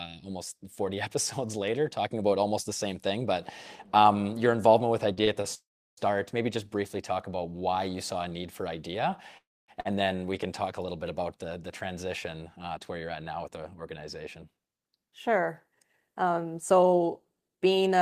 almost 40 episodes later talking about almost the same thing. But um, your involvement with IDEA at the start, maybe just briefly talk about why you saw a need for IDEA, and then we can talk a little bit about the, the transition uh, to where you're at now with the organization. Sure. Um, so, being